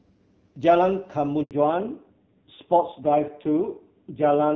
Jalan Kemajuan Sports Drive Two Jalan